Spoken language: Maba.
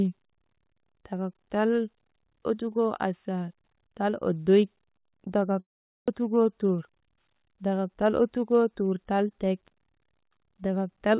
dakak tal ottukoo asaal tal oddoy, dakak ottukoo tuur, dakak tal ottukoo tuur tal tek, dakak tal